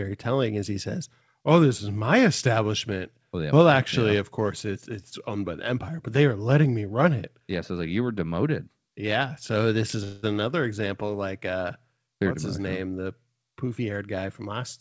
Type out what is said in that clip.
very telling is he says oh, this is my establishment. Well, yeah, well actually, yeah. of course, it's it's owned by the empire, but they are letting me run it. Yeah, so it's like you were demoted. Yeah, so this is another example. Like, uh, what's demotion. his name? The poofy haired guy from last